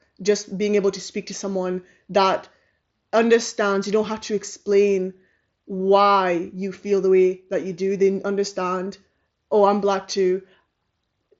Just being able to speak to someone that understands. You don't have to explain why you feel the way that you do. They understand. Oh, I'm black too.